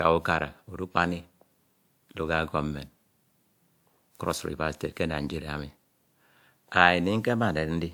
ukara odukp ami Local Government, cross river state ke Nigeria emi. Euh ini nkem anade ndi